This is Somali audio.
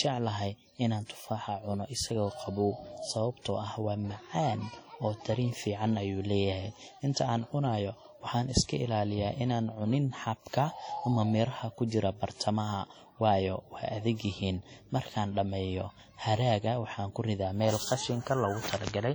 jecelahay inaan tufaaxa cuno isagoo qabow, sababtoo ah waa macaan oo dareen fiican ayuu leeyahay. Inta aan cunayo, waxaan iska ilaaliyaa inaan cunin xabka ama miraha ku jira bartamaha, waayo waa adag yihiin. Markaan dhammeeyo, hadhaaga waxaan ku ridaa meel qashinka loogu talagalay.